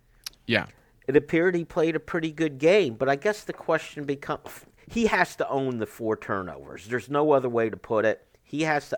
yeah, it appeared he played a pretty good game. But I guess the question becomes he has to own the four turnovers. There's no other way to put it. He has to